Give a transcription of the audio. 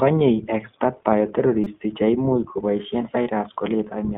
makonyei experts bioterrorists cheimuch koboishen virus koletai